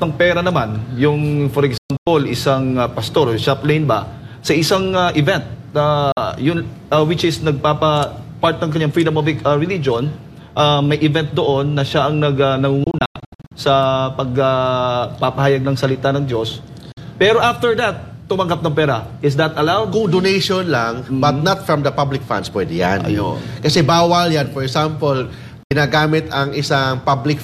ng pera naman, yung for example, isang uh, pastor, chaplain ba, sa isang uh, event, uh, yun, uh, which is nagpapa part ng kanyang freedom of uh, religion, uh, may event doon na siya ang nag, uh, nangunguna sa pagpapahayag uh, ng salita ng Diyos. Pero after that, tumanggap ng pera. Is that allowed? Kung donation lang, mm-hmm. but not from the public funds, pwede yan. Ayo. Kasi bawal yan. For example, ginagamit ang isang public